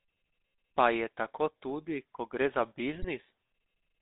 Pa je tako tudi, ko gre za biznis?